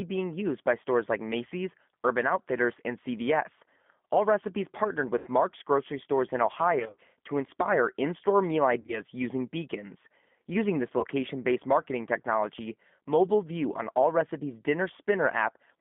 being used by stores like Macy's, Urban Outfitters, and CVS. Allrecipes partnered with Marc's grocery stores in Ohio to inspire in store meal ideas using beacons. Using this location based marketing technology, mobile view on Allrecipes Dinner Spinner app